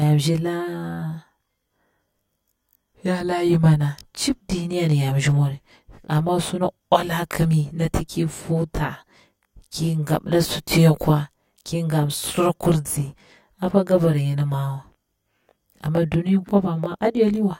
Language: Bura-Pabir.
yola yimona chip diyar ngini, ya mshir mwari, amma su ular a kimi, ki huta ki ga bila ki huta apa gabar gimi mawa.